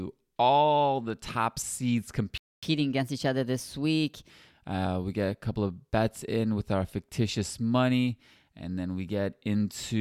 all the top seeds competing against each other this week. Uh, we get a couple of bets in with our fictitious money. And then we get into